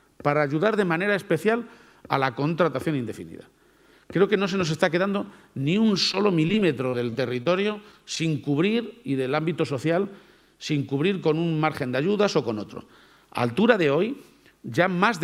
para ayudar de manera especial a la contratación indefinida. Creo que no se nos está quedando ni un solo milímetro del territorio sin cubrir y del ámbito social sin cubrir con un margen de ayudas o con otro. A altura de hoy, ya más